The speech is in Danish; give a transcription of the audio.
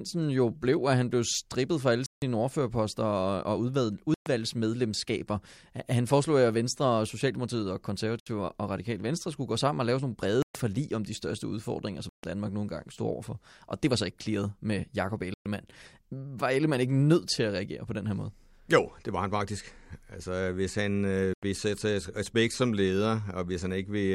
jo blev, at han blev strippet fra alle sine ordførerposter og udvalgsmedlemskaber. Han foreslog, at Venstre, Socialdemokratiet og Konservative og Radikal Venstre skulle gå sammen og lave sådan nogle brede forlig om de største udfordringer, som Danmark nogle gange stod overfor. Og det var så ikke klaret med Jakob Ellemann. Var Ellemann ikke nødt til at reagere på den her måde? Jo, det var han faktisk. Altså, hvis han øh, vil sætte respekt som leder, og hvis han ikke vil